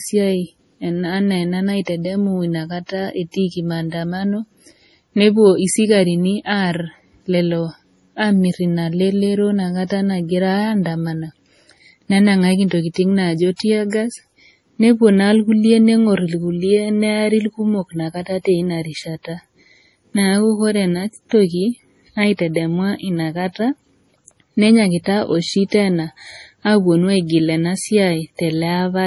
lelo oidikidiko nemiraa nenangieki teargass neari kulie metuata tena rishata. Nenyaakita ake aitoki aigil ena siai.